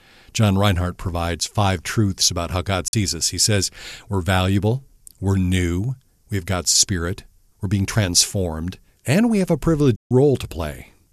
John Reinhardt provides five truths about how God sees us. He says, We're valuable, we're new, we have God's Spirit, we're being transformed, and we have a privileged role to play.